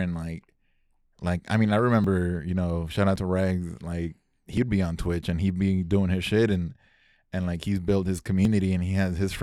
and like, like I mean, I remember, you know, shout out to Rags, like he'd be on Twitch and he'd be doing his shit, and and like he's built his community and he has his